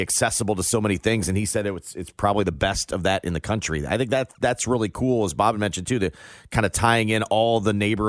accessible to so many things, and he said it was it's probably the best of that in the country. I think that that's really cool, as Bob mentioned too, the kind of tying in all the